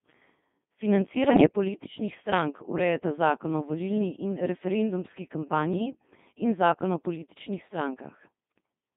Financiranje političnih strank urejata zakon o volilni in referendumski kampanji in zakon o političnih strankah.